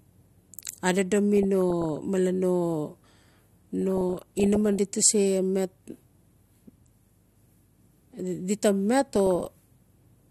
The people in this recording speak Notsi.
adodomi no malen no-no inaman di se met di me to